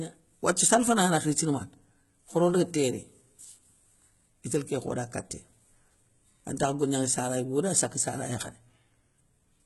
Wathia sali fana ngana khiri itini mané, khoro ndaga téré, itél ké khoda katéya, antakh golignanŋa sara yigo da, saka sara yakharé,